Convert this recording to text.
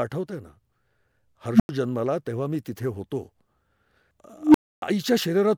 आठवतंय ना हर्षू जन्माला तेव्हा मी तिथे होतो आईच्या शरीरातून